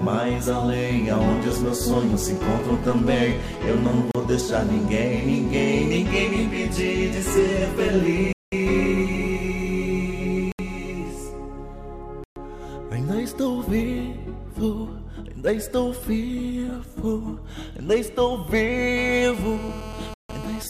mais além Aonde os meus sonhos se encontram também Eu não vou deixar ninguém, ninguém, ninguém me impedir de ser feliz Ainda estou vivo, ainda estou vivo, ainda estou vivo, ainda